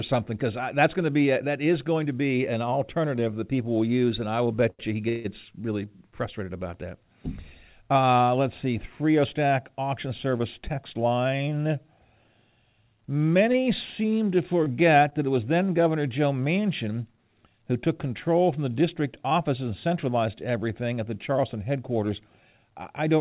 something, because that's going to be a, that is going to be an alternative that people will use, and I will bet you he gets really frustrated about that. Uh, let's see, Frio Stack auction service text line. Many seem to forget that it was then Governor Joe Manchin who took control from the district offices and centralized everything at the Charleston headquarters I don't